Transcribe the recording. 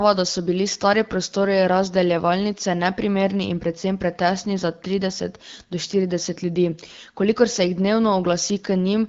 da so bili stari prostori razdeljevalnice neprimerni in predvsem pretesni za trideset do štirideset ljudi, kolikor se jih dnevno oglasi k njim